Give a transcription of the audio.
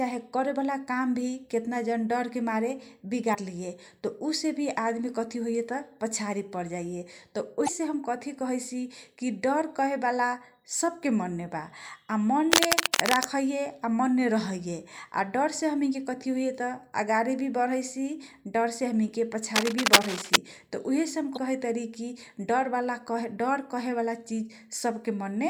काम भी केतनाजन डरसे काम विगालेयै । उहेसे भि आदमीके मनमे कथी होइ त, पछारी परजाइये । ओहीसे हम कथी कहैसी, डर कहेवाला सबके मनमे बा । मनमे रखैये, मनमे रहैये । डरसे हमैनके कथी होइये तँ । अगाडी भि बढैसी, डरसे हमैनके पछारी भी होइसी । यीहेसे हम कहैसी, डर कहेवाला चीज, सब के मनमे